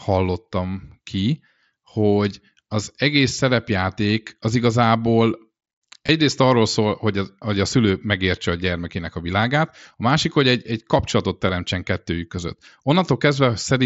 hallottam ki, hogy az egész szerepjáték az igazából Egyrészt arról szól, hogy a, hogy a szülő megértse a gyermekének a világát, a másik, hogy egy, egy kapcsolatot teremtsen kettőjük között. Onnantól kezdve szerintem,